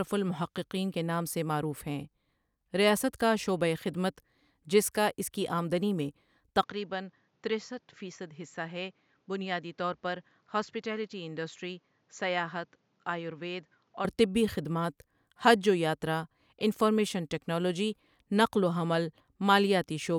المحققین کے نام سے معروف ہیں ریاست کا شعبۂ خدمت جس کا اس کی آمدنی میں تقریباً ترستھ فیصد حصہ ہے بنیادی طور پرہاسپیٹیلیٹی انڈسٹری، سیاحت، آیوروید اور طبی خدمات، حج و یاترا، انفارمیشن ٹیکنالوجی، نقل و حمل، مالیاتی